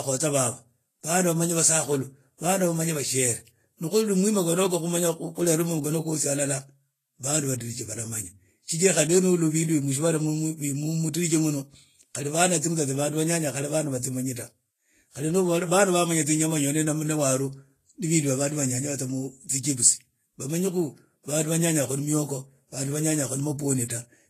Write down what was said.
bakhotsa babo bana bamanye basakhulu bana bamanye bashiere ni khuli no mwima khwene ygwo khumanye khowsi haalala bandu bosi balamanya shijira khali lwene hulu mushibala u diriji muno khali bana tsingutsa tsaya bandu banyanya kahle bana bamanyi ta khali ni ubola bana bamanya tsa inyama na waru na bindu bya bandu banyanya tsa tsijibusi bamanye bandu banyanya khu mihokho bana banyanya khu mabwoni ta